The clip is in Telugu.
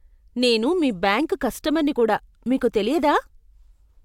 నేను మీ బ్యాంకు కస్టమర్నని కూడా మీకు తెలియదా?